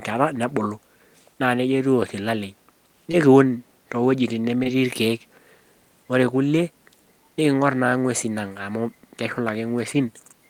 enchata nebulu, naa neja etiu osilalei. Naa ekiun too wuejitin nemetii irkiek. Ore ilkulie niking'or naa inguesin aang' amuu keshula ake inguesin